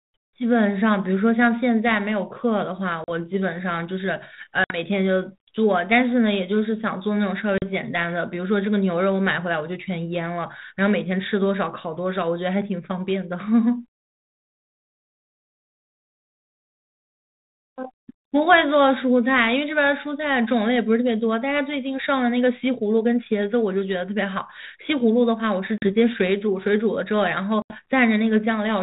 基本上，比如说像现在没有课的话，我基本上就是呃每天就做，但是呢，也就是想做那种稍微简单的，比如说这个牛肉我买回来我就全腌了，然后每天吃多少烤多少，我觉得还挺方便的。不会做蔬菜，因为这边儿蔬菜种类不是特别多。但是最近上了那个西葫芦跟茄子，我就觉得特别好。西葫芦的话，我是直接水煮，水煮了之后，然后蘸着那个酱料